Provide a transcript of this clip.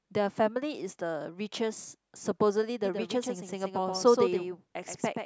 the family is the richest supposedly the richest in Singapore so they expect